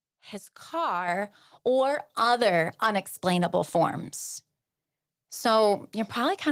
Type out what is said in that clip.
his car, or other unexplainable forms. So you're probably kind